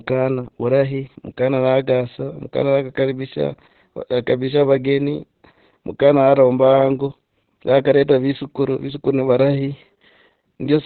mukana murahi mukana yagasa. mukana wakaribisha. Wakaribisha vageni mukana waromba hangoi akareta vitsu. vitsukhulu avalahi. ndio